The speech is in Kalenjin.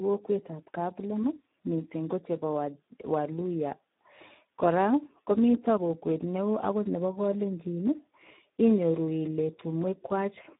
chebo kaplem mising ko chebo waluiya. Kora komito kokwet neu akot nebo kolenjin inyoru ile tumwekwai